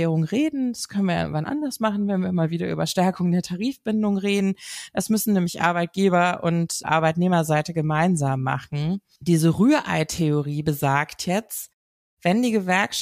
reden. Das können wir irgendwann anders machen, wenn wir mal wieder über Stärkung der Tarifbindung reden. Das müssen nämlich Arbeitgeber und Arbeitnehmerseite gemeinsam machen. Diese Rührei-Theorie besagt jetzt, wenn die Gewerkschaft